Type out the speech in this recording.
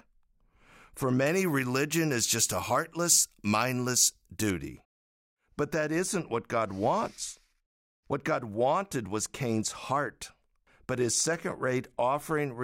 For many, religion is just a heartless, mindless duty. But that isn't what God wants. What God wanted was Cain's heart, but his second rate offering